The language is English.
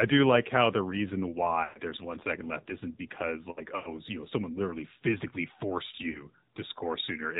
I do like how the reason why there's one second left isn't because like oh you know someone literally physically forced you to score sooner.